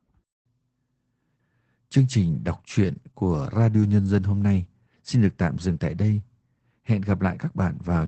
chương trình đọc truyện của radio nhân dân hôm nay xin được tạm dừng tại đây hẹn gặp lại các bạn vào